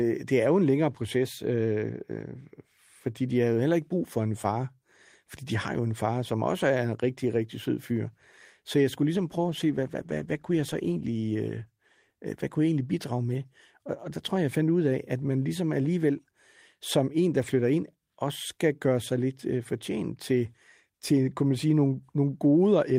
øh, det er jo en længere proces, øh, øh, fordi de havde jo heller ikke brug for en far. Fordi de har jo en far, som også er en rigtig, rigtig sød fyr. Så jeg skulle ligesom prøve at se, hvad, hvad, hvad, hvad kunne jeg så egentlig, øh, øh hvad kunne jeg egentlig bidrage med? Og, og der tror jeg, jeg fandt ud af, at man ligesom alligevel, som en, der flytter ind, også skal gøre sig lidt øh, fortjent til, til, kunne man sige, nogle, nogle goder